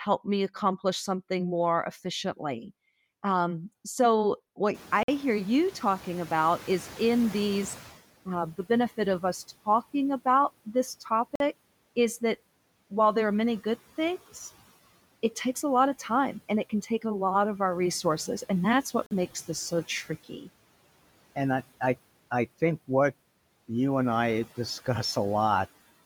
help me accomplish something more efficiently. Um, so, what I hear you talking about is in these uh, the benefit of us talking about this topic is that while there are many good things, it takes a lot of time and it can take a lot of our resources. And that's what makes this so tricky. And I, I, I think what you and I discuss a lot